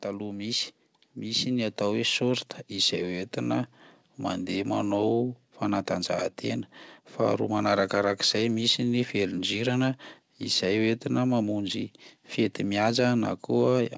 pataloha misy: misy ny atao hoe sôrta izay hoentina mandeha manao fanatanjahantena; faharoa manarakarak'izay misy ny velondrirana izay hoentina mamonjy fety mihaja na koa